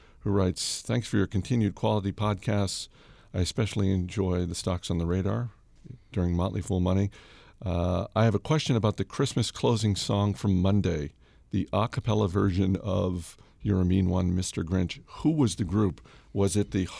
who writes Thanks for your continued quality podcasts. I especially enjoy the Stocks on the Radar during Motley Fool Money. Uh, I have a question about the Christmas closing song from Monday, the a cappella version of You're a Mean One, Mr. Grinch. Who was the group? Was it the